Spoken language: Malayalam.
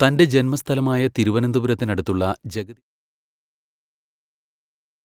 തന്റെ ജന്മസ്ഥലമായ തിരുവനന്തപുരത്തിനടുത്തുള്ള ജഗതിയിൽ നിന്നാണ് അദ്ദേഹത്തിന്റെ വേദിനാമം